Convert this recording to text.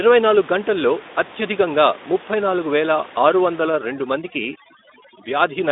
ఇరవై నాలుగు గంటల్లో అత్యధికంగా ముప్పై నాలుగు వేల ఆరు వందల రెండు మందికి వ్యాధినయం